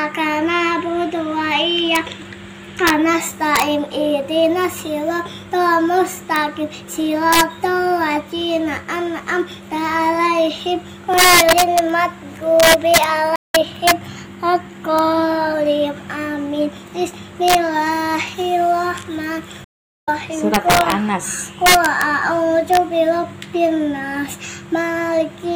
na'budu wa iyyaka nasta'in. Ihdinas siratal mustaqim. Siratal ladzina an'amta 'alaihim ghairil maghdubi 'alaihim al Amin Bismillahirrahmanirrahim Surat Al-Anas Qul A'udhu birabbin nas malikin